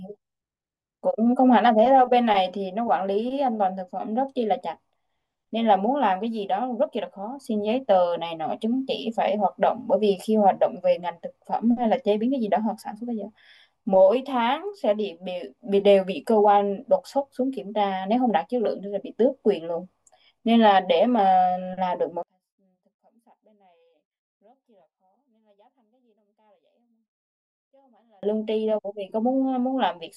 cũng không hẳn là thế đâu bên này thì nó quản lý an toàn thực phẩm rất chi là chặt nên là muốn làm cái gì đó rất là khó xin giấy tờ này nọ chứng chỉ phải hoạt động bởi vì khi hoạt động về ngành thực phẩm hay là chế biến cái gì đó hoặc sản xuất bây giờ mỗi tháng sẽ bị, bị, bị đều bị cơ quan đột xuất xuống kiểm tra nếu không đạt chất lượng thì là bị tước quyền luôn nên là để mà làm được một thành- thực phẩm sạch bên này rất là khó nên là giá thành cái gì nó cũng cao là vậy không chứ không phải là lương tri đâu bởi vì có muốn muốn làm việc